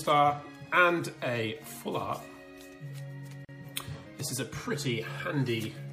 Star and a Full Art. This is a pretty handy,